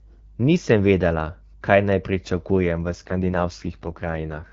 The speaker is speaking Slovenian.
Nisem vedela, kaj naj pričakujem v skandinavskih pokrajinah.